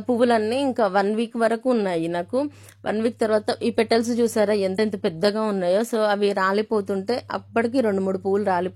పువ్వులన్నీ ఇంకా one week వరకు ఉన్నాయి నాకు వన్ వీక్ తర్వాత ఈ పెటల్స్ చూసారా ఎంత ఎంత పెద్దగా ఉన్నాయో సో అవి రాలిపోతుంటే అప్పటికి రెండు మూడు పువ్వులు